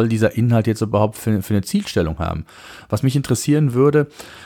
dieser Inhalt jetzt überhaupt für, für eine Zielstellung haben? Was mich interessieren würde,